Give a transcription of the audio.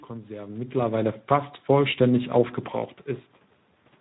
Blutkonserven mittlerweile fast vollständig aufgebraucht ist.